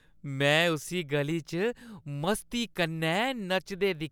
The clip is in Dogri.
में उस्सी ग'ली च मस्ती कन्नै नचदे